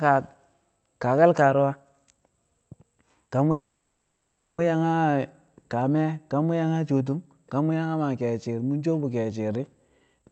kaa kaake̱l kaaru̱wa ka yang a kaa me̱e̱ ka mu̱ yang a coo tu̱m ka mu̱ yang a maa ke̱e̱shi̱ shi̱i̱r mu̱ sob bu̱ ke̱e̱shi̱ shi̱i̱r di̱